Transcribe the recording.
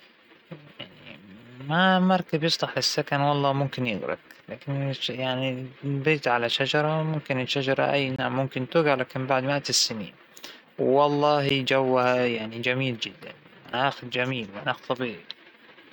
مركب يصلح للسكن أو لا، ما بحب قصة أن شى يكون متحرك جاهز للحركة بأى وقت، الثبات أهم شى عندى.